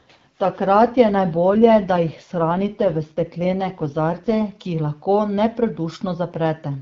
Takrat je najbolje, da jih shranite v steklene kozarce, ki jih lahko nepredušno zaprete.